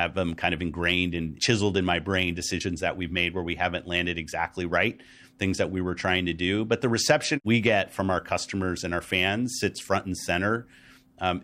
have them kind of ingrained and chiseled in my brain decisions that we've made where we haven't landed exactly right things that we were trying to do but the reception we get from our customers and our fans sits front and center um,